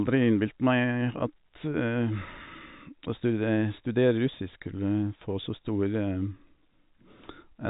aldri innbilt meg at å stude studere russisk skulle få så store